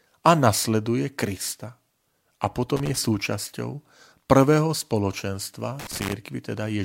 a nasleduje Krista. A potom je súčasťou prvého spoločenstva církvy, teda